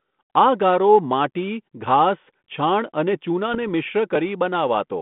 આ ગારો માટી, ઘાસ, છાણ અને ચૂનાને મિશ્ર કરી બનાવાતો.